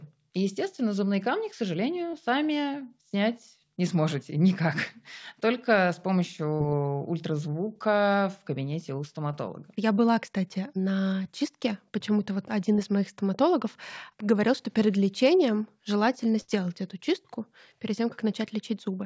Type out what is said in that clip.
И, естественно, зубные камни, к сожалению, сами снять не сможете никак. Только с помощью ультразвука в кабинете у стоматолога. Я была, кстати, на чистке. Почему-то вот один из моих стоматологов говорил, что перед лечением желательно сделать эту чистку перед тем, как начать лечить зубы.